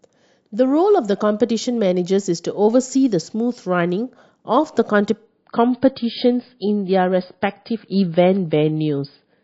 the role of the Competition Managers is to oversee the smooth running of the competitions in their respective event venues